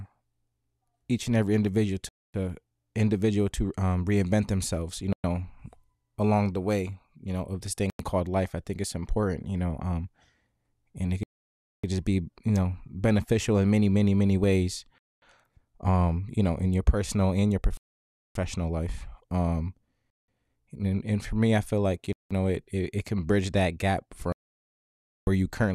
each and every individual to individual to um, reinvent themselves, you know, along the way, you know, of this thing called life. I think it's important, you know, um, and it could just be, you know, beneficial in many, many, many ways, um, you know, in your personal and your professional life. Um, and, and for me, I feel like, you know, it, it, it can bridge that gap from, where you currently